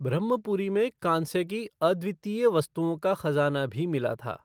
ब्रम्हपुरी में कांस्य की अद्वितीय वस्तुओं का ख़ज़ाना भी मिला था।